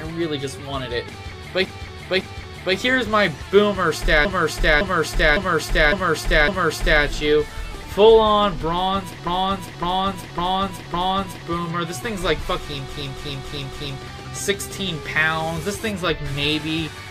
really just wanted it. But here's my Boomer statue. Full-on bronze Boomer. This thing's like fucking 16 pounds. This thing's like maybe,